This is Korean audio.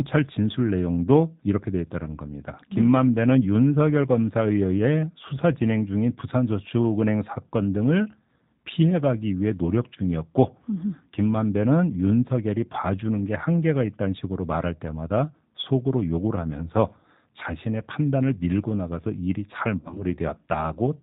검찰 진술 내용도 이렇게 돼 있다는 겁니다. 네. 김만배는 윤석열 검사에 의해 수사 진행 중인 부산저축은행 사건 등을 피해가기 위해 노력 중이었고 음. 김만배는 윤석열이 봐주는 게 한계가 있다는 식으로 말할 때마다 속으로 욕을 하면서 자신의 판단을 밀고 나가서 일이 잘 마무리되었다고